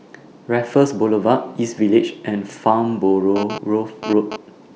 Raffles Boulevard East Village and Farnborough Road